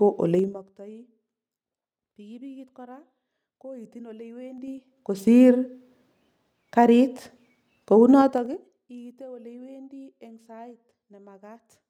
ko oleimoktoi, pikipikit koraa koitin oleiwendi kosir karit kounotok ii iiten oleiwendi en sait nemakat.